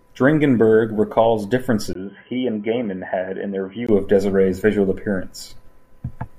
Dringenberg recalls differences he and Gaiman had in their view of Desire's visual appearance.